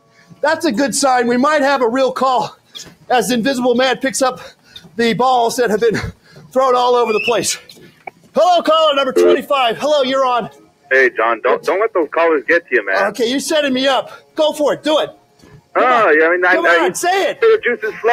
That's a good sign, we might have a real call as the invisible man picks up the balls that have been thrown all over the place. Hello, caller number 25. Hello, you're on. Hey, John, don't don't let those callers get to you, man. Okay, you're setting me up. Go for it. Do it. Come oh, yeah, I mean, Come I, on, I, say it. The juice is slow.